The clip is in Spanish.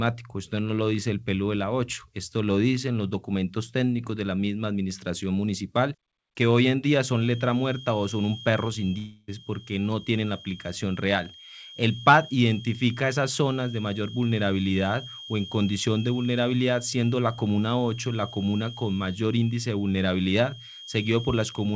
climático. Esto no lo dice el PELU de la 8, esto lo dicen los documentos técnicos de la misma administración municipal que hoy en día son letra muerta o son un perro sin dientes porque no tienen la aplicación real. El PAD identifica esas zonas de mayor vulnerabilidad o en condición de vulnerabilidad, siendo la comuna 8 la comuna con mayor índice de vulnerabilidad, seguido por las comunas